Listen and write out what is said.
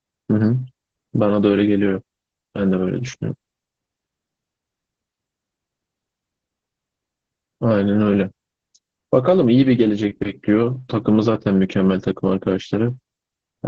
Hı hı. Bana da öyle geliyor. Ben de böyle düşünüyorum. Aynen öyle. Bakalım iyi bir gelecek bekliyor. Takımı zaten mükemmel takım arkadaşları.